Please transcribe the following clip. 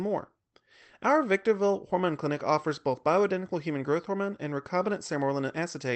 more. Our Victorville Hormone Clinic offers both bioidentical human growth hormone and recombinant sermorelin acetate